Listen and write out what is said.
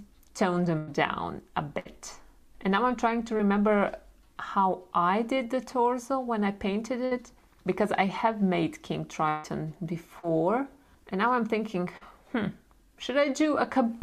tone them down a bit. And now I'm trying to remember how I did the torso when I painted it because I have made King Triton before. And now I'm thinking, hmm, should I do a